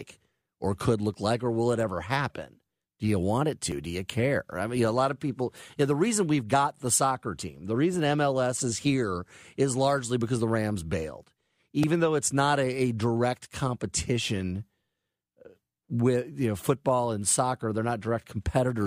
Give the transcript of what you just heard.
or could look like or will it ever happen? Do you want it to? Do you care? I mean, a lot of people. the reason we've got the soccer team, the reason MLS is here, is largely because the Rams bailed. Even though it's not a, a direct competition with you know football and soccer they're not direct competitors